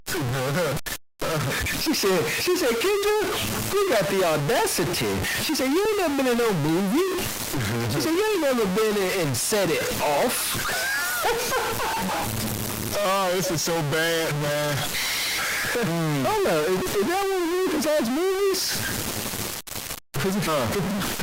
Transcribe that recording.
she said, she said, Kendra, you got the audacity. She said, you ain't never been in no movie. She said, you ain't never been in and set it off. oh, this is so bad, man. Mm. Hold on. Is, is that one of Vivica's last movies? Was it? Huh.